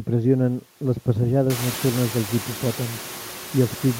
impressionen les passejades nocturnes dels hipopòtams i els crits